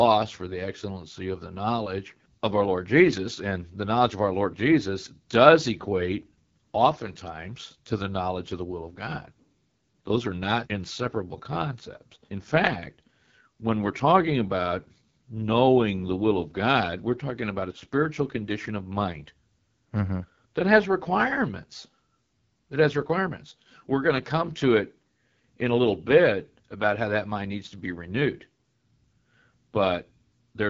lost for the excellency of the knowledge of our Lord Jesus. And the knowledge of our Lord Jesus does equate oftentimes to the knowledge of the will of God. Those are not inseparable concepts. In fact, when we're talking about knowing the will of God, we're talking about a spiritual condition of mind mm-hmm. that has requirements. It has requirements. We're going to come to it in a little bit about how that mind needs to be renewed. But there's